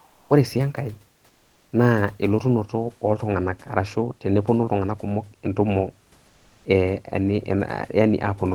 ore sii enkae, naa eleotunoto oltunganak, arashu tenepuonu iltunganak kumok oleng entumo ee yaani aapuonu